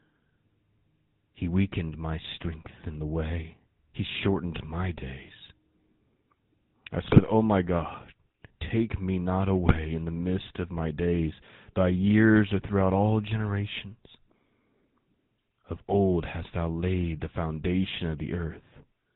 he weakened my strength in the way, he shortened my days. I said, O oh my God, take me not away in the midst of my days. Thy years are throughout all generations. Of old hast thou laid the foundation of the earth,